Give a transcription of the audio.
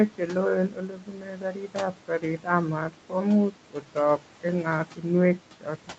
che loen ole pune oret ab garit ab mat ko much kotog eng'atinwek chotok